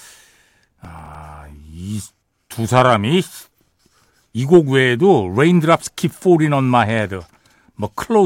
아이 두 사람이 이 곡 외에도 Raindrops Keep Falling on My Head, 뭐 Close